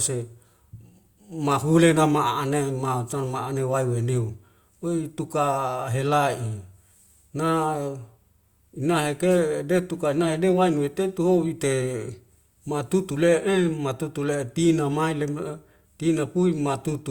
mahule nama a'ane mausun ma'ane wae weliu ei tuka a a helai'i na naheke detuk ka nai dewan mitetu o ite matutu lae em matutu le tina maile ma tina puim matutu